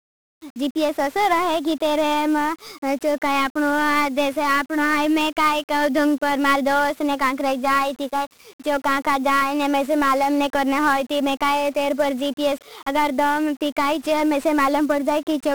जीपियेस असूर है कि तेरे मैं चो काई आपनु आदे से आपनु हाई। मैं काई कहूँ जुंपर मार दोस्तने कांखरे जाई। तीकाई चो कांखा जाई ने मैं से मालम ने करने होई थी। मैं काई तेरे पर जीपियेस गड़दम तीकाई। मैं से मालम पड़ जाई कि चो